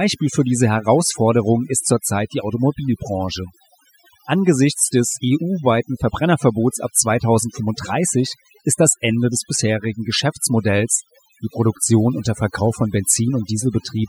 Beispiel für diese Herausforderung ist zurzeit die Automobilbranche. Angesichts des EU-weiten Verbrennerverbots ab 2035 ist das Ende des bisherigen Geschäftsmodells, die Produktion und der Verkauf von Benzin- und Dieselbetriebenen